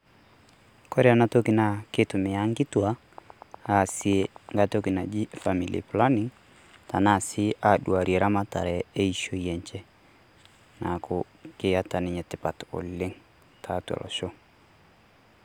Kore ena toki naa keitumia inkitua, aasie nkai entoki naji family planning anasiiyie aduarie ramatare eishoi enche, neaku keata ninye tipat oleng tiatua olosho.